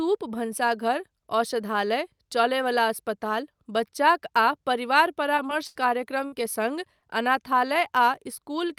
सूप भनसाघर, औषधालय, चलयवला अस्पताल, बच्चाक आ परिवार परामर्श कार्यक्रम के सङ्ग अनाथालय आ इस्कूल